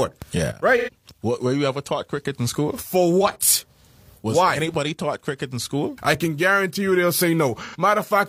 Yeah. Right. What, were you ever taught cricket in school? For what? Was Why? anybody taught cricket in school? I can guarantee you they'll say no. Matter of fact,